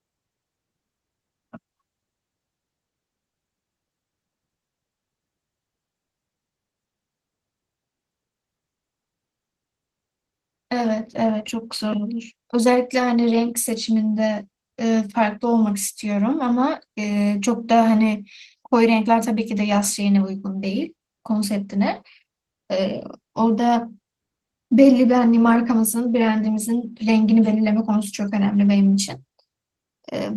Evet, evet çok zor olur. Özellikle hani renk seçiminde e, farklı olmak istiyorum ama e, çok da hani koyu renkler tabii ki de yaz şeyine uygun değil konseptine. E, orada belli bir hani markamızın, brandimizin rengini belirleme konusu çok önemli benim için. E,